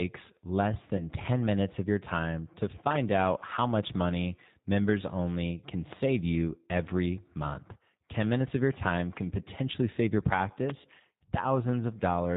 takes less than 10 minutes of your time to find out how much money members only can save you every month. 10 minutes of your time can potentially save your practice thousands of dollars